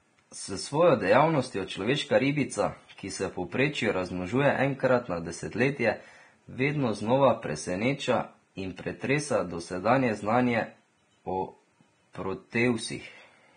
S svojo dejavnostjo človeška ribica, ki se v povprečju razmnožuje enkrat na desetletje, vedno znova preseneča in pretresa dosedanje znanje o proteusih.